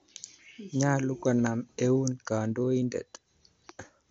Nyalu konam eun kandoindet.